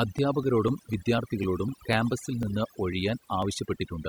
അദ്ധ്യാപകരോടും വിദ്യാർത്ഥികളോടും ക്യാമ്പസിൽ നിന്ന് ഒഴിയാൻ ആവശ്യപ്പെട്ടിട്ടുണ്ട്.